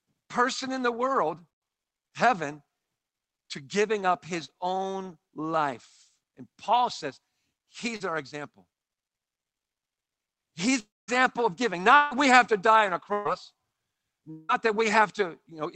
person in the world, heaven, to giving up his own life. And Paul says, He's our example. He's example of giving. Not that we have to die on a cross, not that we have to you know,